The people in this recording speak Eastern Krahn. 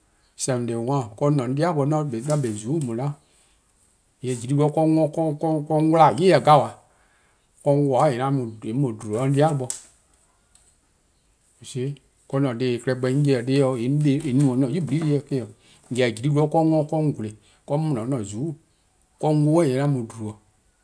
sevevty one 'de :wor 'on :ne 'de 'an 'de-di bo 'on 'kpa 'o :zuku'-' :mu 'da; :yee' 'de jli-gwlor 'de :wor 'on 'wla-dih 'yli ya deh 'jeh. :yeh 'on 'wluh-a 'o :yee' 'on mu :dhlubor: 'de 'an 'de-di bo. Yu see, 'an-a deh-a klehkpeh 'on 'ye-dih-a deh+ dih, 'on no dih-a 'yu-yu: deh+-dih me 'o. Jorwor: jli-gwlor 'de :wor 'on 'worn 'on gle, 'de :wor 'on mu-dih 'an :zuku'-', :yeh 'on 'wluh-a 'de :yee' 'an mu :dhlubor:.